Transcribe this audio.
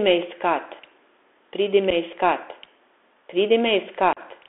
me iskat, pridi me iskat, pridi me iskat.